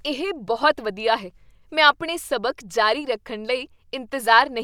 ਇਹ ਬਹੁਤ ਵਧੀਆ ਹੈ! ਮੈਂ ਆਪਣੇ ਸਬਕ ਜਾਰੀ ਰੱਖਣ ਲਈ ਇੰਤਜ਼ਾਰ